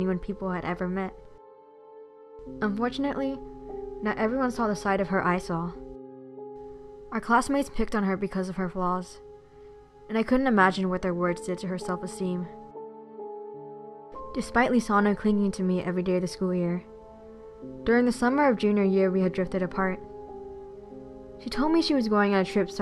genuine people I'd ever met. Unfortunately, now everyone saw the side of her I saw. Our classmates picked on her because of her flaws, and I couldn't imagine what their words did to her self esteem. Despite Lisana clinging to me every day of the school year, during the summer of junior year we had drifted apart. She told me she was going on a trip